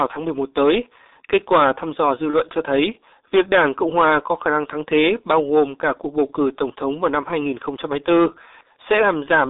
tháng 11 tới. Kết quả thăm dò dư luận cho thấy việc Đảng Cộng hòa có khả năng thắng thế bao gồm cả cuộc bầu cử tổng thống vào năm 2024 sẽ làm giảm